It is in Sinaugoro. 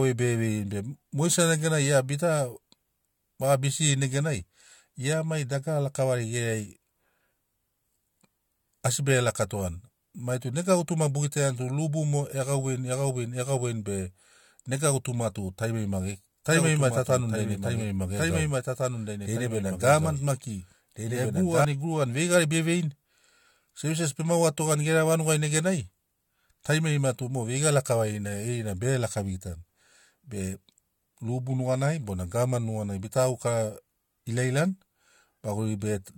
gauveiri bege veirini be mogesina neganai gia bita vaga bisirini neganai gia mai dagara lakavari geri ai asi bege laka togani mai tu nega gutuma bo gitaiani tu lubu mo e gauveini e gauveini e gauveini be nega gutuma tu tarimarima ge tarimarima ta tanuni dainai tarimarima ge gauni dainai benamo gavamani maki gia e gurugani e gurugani veigari be veini sevises bema watogani gera vanugai neganai tarimarima tu mo veiga lakavarina gerina bege laka vegitani be lubu nuganai bona gavamani nuganai bita gaukara ilailani maguri bege